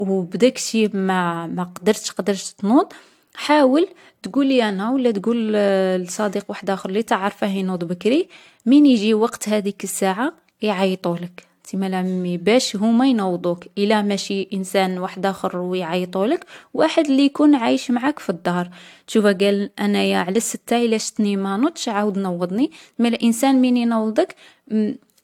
و بذاك الشي ماقدرتش تنوض، حاول تقلي أنا ولا تقول لصديق وحداخر ليك اللي تعرفه ينوض بكري. مين يجي وقت هاذيك الساعة يعيطولك مالا باش هوما ينوضوك. إلا ماشي انسان وحداخر و يعيطولك، واحد اللي عايش معاك في الدار. قال أنايا على الستة الا شتني مانضتش عاود نوضني، مالا الانسان مين ينوضك،